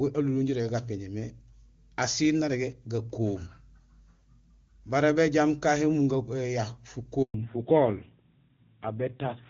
alunlum jirégé gapéñé; mais asiil narégé gakoom. Baré béjaam kahi umunéya fakoom fukohol; aw bétaas